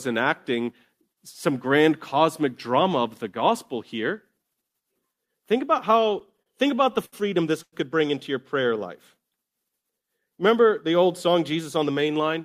enacting some grand cosmic drama of the gospel here. Think about how think about the freedom this could bring into your prayer life. Remember the old song Jesus on the main line?